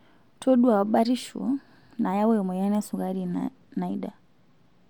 Toduaa batisho nayau emoyian esukari naida.